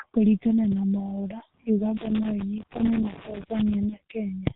Kũringana na Mwaũra, ũganda no ĩnyitane na Tanzania na Kenya.